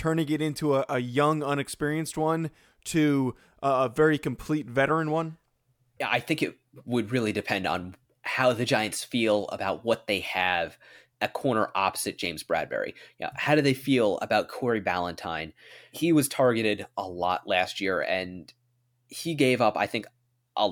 turning it into a, a young, unexperienced one to a very complete veteran one? Yeah, I think it would really depend on how the Giants feel about what they have at corner opposite James Bradberry. You know, how do they feel about Corey Ballentine? He was targeted a lot last year, and he gave up, I think, a